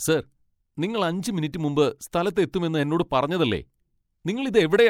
Sir, നിങ്ങൾ അഞ്ച് minute മുമ്പ് സ്ഥലത്തു എത്തുമെന്ന് എന്നോട് പറഞ്ഞതല്ലേ . നിങ്ങൾ ഇത് എവിടെയാ?